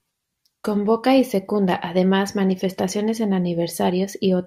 Convoca y secunda además manifestaciones en aniversarios y